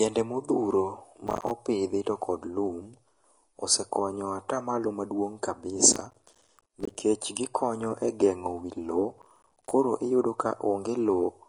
Yiende modhuro ma opidhi to kod lum osekonyo atamalo maduong' kabisa nikech gikonyo e geng'o wilo, koro iyudo ka onge lowo